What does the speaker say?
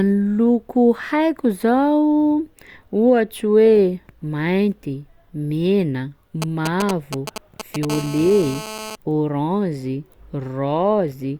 loko haiko zao: ohatsy hoe mainty, mena, mavo, violet, ôranzy, rose i,